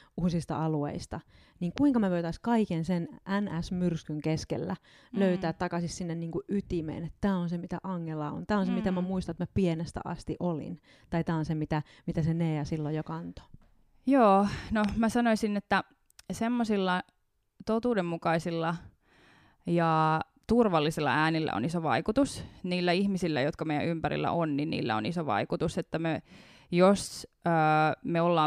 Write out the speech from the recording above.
uusista alueista, niin kuinka me voitaisiin kaiken sen NS-myrskyn keskellä mm. löytää takaisin sinne niin kuin ytimeen, että tämä on se, mitä Angela on, tämä on se, mm. mitä mä mm. muistan, että mä pienestä asti olin, tai tämä on se, mitä, mitä se Nea silloin jo kantoi. Joo, no mä sanoisin, että semmoisilla totuudenmukaisilla ja turvallisilla äänillä on iso vaikutus. Niillä ihmisillä, jotka meidän ympärillä on, niin niillä on iso vaikutus, että me, jos öö, me ollaan